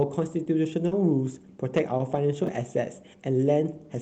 Constitutional rules protect our financial assets and land has